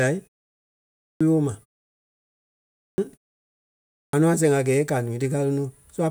kwii-woo ma nɔ a sɛŋ a gɛɛ ka ǹúu ti ka lóno. So a